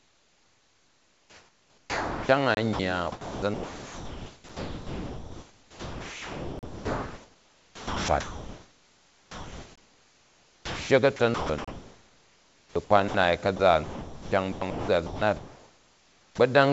nkyang a n yya konzan ka̱twa ni, dani chi n ni hwa, n mi swal ni nzuk ku n shyek a̱ta̱ntson, zi kwan naai ka̱za, nzuk kan kanyang-bvak nzuk a zi naai, agbodang